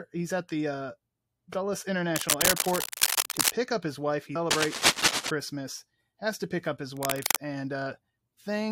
He's at the uh, Dulles International Airport to pick up his wife. He's celebrate Christmas. Has to pick up his wife, and uh, things